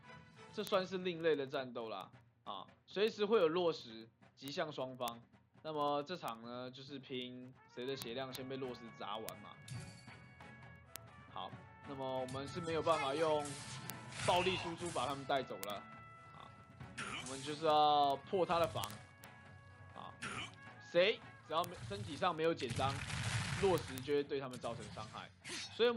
这算是另类的战斗啦啊，随时会有落石击向双方。那么这场呢，就是拼谁的血量先被落石砸完嘛。好，那么我们是没有办法用暴力输出把他们带走了啊，我们就是要破他的防。啊，谁只要没身体上没有减伤，落石就会对他们造成伤害。所以我